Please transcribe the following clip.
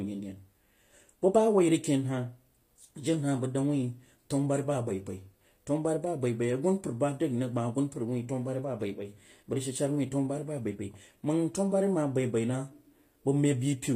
ayenyen. Buba a wu rəg ken hah jenhahbag agumpar ba dəg irog sbah agumpar wuin tamburi ba abaibai ba arg shad shar wui tanubari baibai mang tanu bari nam ma baibai na wang bag meb yiri